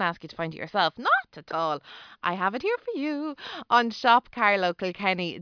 to ask you to find it yourself. Not at all. I have it here for you on shopcarlowkilkenny.ie.